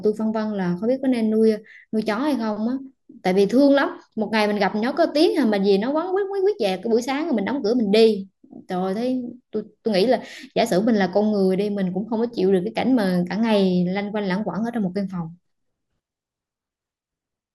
tôi phân vân là không biết có nên nuôi nuôi chó hay không á tại vì thương lắm một ngày mình gặp nó có tiếng à, mà gì nó quấn quýt quýt quýt về cái buổi sáng rồi mình đóng cửa mình đi trời ơi, thấy tôi tôi nghĩ là giả sử mình là con người đi mình cũng không có chịu được cái cảnh mà cả ngày lanh quanh lãng quẩn ở trong một căn phòng